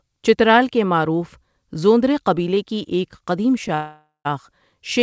چترال کے معروف زوندرے قبیلے کی ایک قدیم شاخ